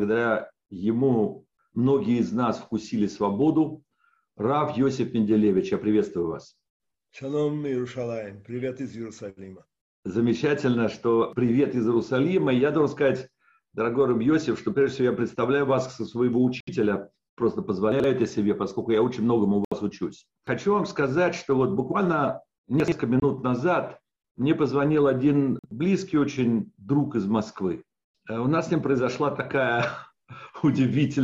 благодаря ему многие из нас вкусили свободу. Рав Йосиф Менделевич, я приветствую вас. Шалом, Иерушалаем. Привет из Иерусалима. Замечательно, что привет из Иерусалима. Я должен сказать, дорогой Рав Йосиф, что прежде всего я представляю вас со своего учителя – просто позволяете себе, поскольку я очень многому у вас учусь. Хочу вам сказать, что вот буквально несколько минут назад мне позвонил один близкий очень друг из Москвы. Э, у нас с ним произошла такая удивительная,